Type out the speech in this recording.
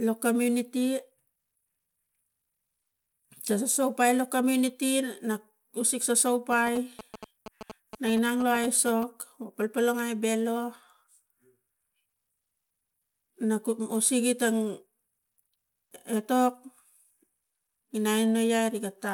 Lo community ta sosopai lo community na usik soso upai, na i inang lo aisok palpal langai belo na usege tang etok ina aino ia iga tap